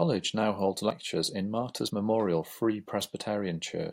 college now holds lectures in Martyrs Memorial Free Presbyterian Church